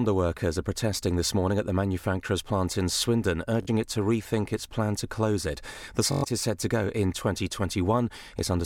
Honda workers are protesting this morning at the manufacturer's plant in Swindon, urging it to rethink its plan to close it. The site is said to go in 2021. It's